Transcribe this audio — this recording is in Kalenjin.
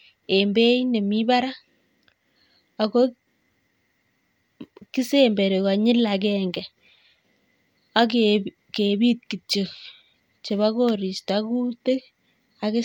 ing' beeit nemi barak ako kisemberi konyil agenge, akebit kityo chebo koristo ak kutik ak